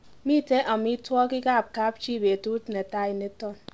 Miite amitwogik ak kapchii betut netai nito.